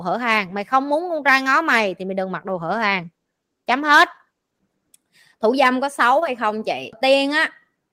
hở hàng, mày không muốn con trai ngó mày thì mày đừng mặc đồ hở hàng. Chấm hết. Thủ dâm có xấu hay không chị? Tiên á,